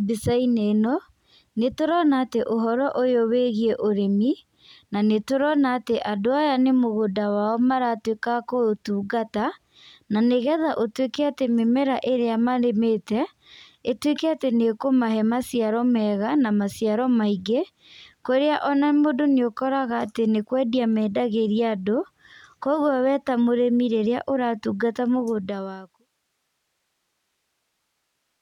mbica-inĩ ĩno, nĩ tũrona atĩ ũhoro ũyũ wĩgiĩ ũrĩmi, na nĩ tũrona atĩ andũ aya nĩ mũgũnda wao maratuĩka a kũũtungata, na nĩgetha ũtuĩke atĩ mĩmera ĩrĩa marĩmĩte, ĩtuĩke atĩ nĩ ĩkũmahe maciaro mega, na maciaro maingĩ. Kũrĩa ona mũndũ nĩ ũkoraga atĩ nĩ kwendia mendagĩria andũ. Koguo we ta mũrĩmi irio irĩa ũratungata mũgũnda waku, nĩ ũratuĩka wa kwenda bainda,